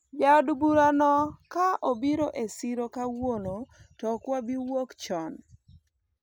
jaod bura no ka obiro e siro kawuono to ok wabi wuok chon